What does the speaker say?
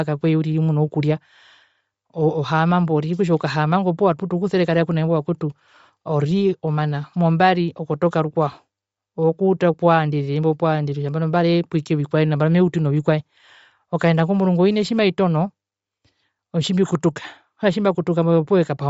koye uriri mumuna oukurya ohaama mbo ori, okutja ukahaama ngo opuwo atuutu okuserekarera kuna imbo ovakwetu, ori, omana. Mombari okotoka rukwao. Ookuuta puwaanderere imbo puwaanderere kutja nambano mbari amepwike ovikwaye nu nambano mepwike ovikwaye, okaenda komurungu. Oine tjimaitono otjimbikutuka. okutja tjimbakutuka mbo opuwo ekapaha